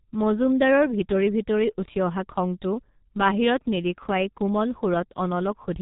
মজুমদাৰৰ ভিতৰি ভিতৰি উঠি অহা খংটো বাহিৰত নেদেখুৱাই কোমল সুৰত অনলক